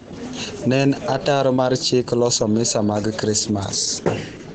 ne en ataro mar chik loso misa mag krismas